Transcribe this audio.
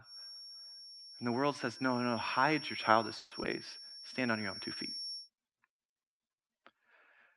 And the world says, No, no, hide your childish ways. Stand on your own two feet.